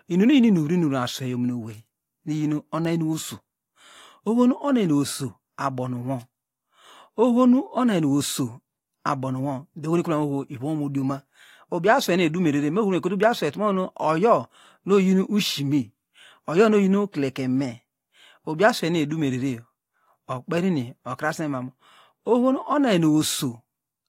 inumnujin nuronmuro minwi aswey ominowey nu iyinu onuonyanewey oso ohonu ohonu ohom onuonyame weyoso abonuwo, oho nu onuonyameutyso abonu wo ekrevekrevo ivomwom modioma ubi aswey nomu eniedumerere memekotu ubiaswey utomokunu oyo nu oyin ushime oyonu oyinu uklekemme ubi aswey nu eniedunerereye okper neni okrasen mamu ohonu onuoyanewei oso